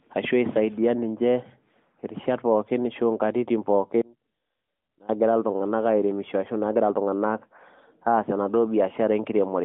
ashu aisaidia ninche rishat pookin ashu nkatitin pookin nagira ltunganak aremisho ashu nagira ltunganak aas enaduo biashara enkiremore.